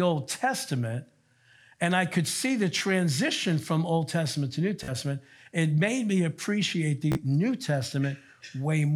Old Testament and I could see the transition from Old Testament to New Testament, it made me appreciate the New Testament way